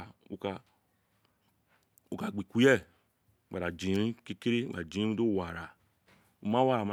wo ka wo ka abi ikuyere gba da jirin ke kere gba da jirin di o wi ara o ma wi ara